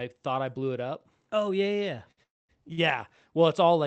I thought I blew it up. Oh yeah, yeah. Yeah. Well, it's all